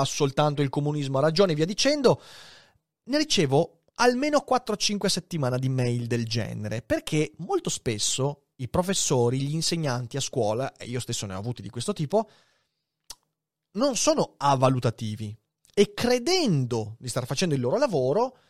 soltanto il comunismo ha ragione e via dicendo. Ne ricevo almeno 4-5 settimane di mail del genere, perché molto spesso i professori, gli insegnanti a scuola, e io stesso ne ho avuti di questo tipo, non sono avvalutativi e credendo di star facendo il loro lavoro